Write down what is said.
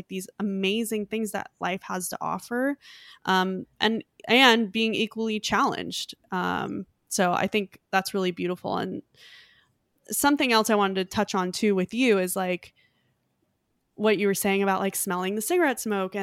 like these amazing things that life has to offer um, and and being equally challenged um, so I think that's really beautiful. And something else I wanted to touch on too with you is like what you were saying about like smelling the cigarette smoke